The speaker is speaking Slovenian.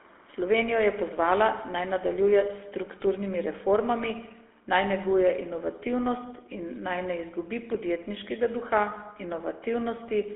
Slovenijo je pozvala, naj nadaljuje s strukturnimi reformami, naj neguje inovativnost in naj ne izgubi podjetniškega duha, inovativnosti